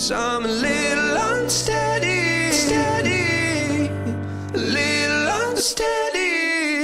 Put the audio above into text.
I'm a little steady